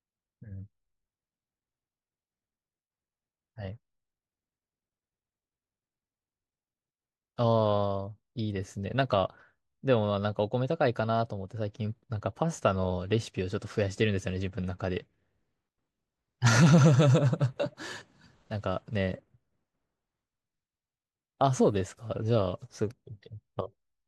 うん。はい。ああ、いいですね。なんか、でもまあなんかお米高いかなと思って最近、なんかパスタのレシピをちょっと増やしてるんですよね、自分の中で。なんかね、あ、そうですか。じゃあ、すぐ見てみます。